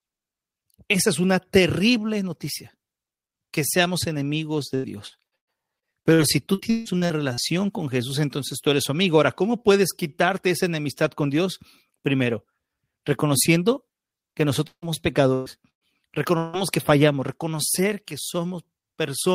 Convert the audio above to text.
Esa es una terrible noticia, que seamos enemigos de Dios. Pero si tú tienes una relación con Jesús, entonces tú eres su amigo. Ahora, ¿cómo puedes quitarte esa enemistad con Dios? Primero, reconociendo que nosotros somos pecadores. Reconocemos que fallamos, reconocer que somos personas